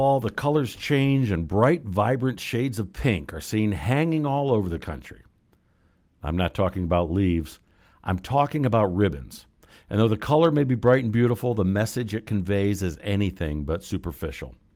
the colors change and bright, vibrant shades of pink are seen hanging all over the country. I'm not talking about leaves, I'm talking about ribbons. And though the color may be bright and beautiful, the message it conveys is anything but superficial.